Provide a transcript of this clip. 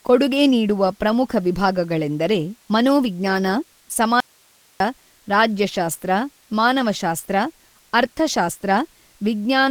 ಕೊಡುಗೆ ನೀಡುವ ಪ್ರಮುಖ ವಿಭಾಗಗಳೆಂದರೆ ಮನೋವಿಜ್ಞಾನ ಸಮಾಜಶಾಸ್ತ್ರ ರಾಜ್ಯಶಾಸ್ತ್ರ ಮಾನವಶಾಸ್ತ್ರ ಅರ್ಥಶಾಸ್ತ್ರ ವಿಜ್ಞಾನ